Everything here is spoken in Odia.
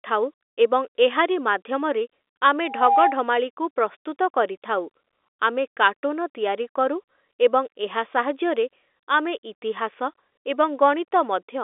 ଖେଳିଥାଉ ଏବଂ ଏହାରି ମାଧ୍ୟମରେ ଆମେ ଢଗଢ଼ମାଳିକୁ ପ୍ରସ୍ତୁତ କରିଥାଉ । ଆମେ କାର୍ଟୁନ ତିଆରି କରୁ ଏବଂ ଏହା ସାହାଯ୍ୟରେ ଆମେ ଇତିହାସ ଏବଂ ଗଣିତ ମଧ୍ୟ